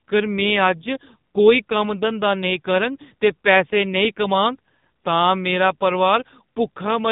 जेकर में अज्ज कोई कम्म-धंदा नेईं करङ ते पैसे नेईं कमाङ, तां मेरा परोआर भुक्खा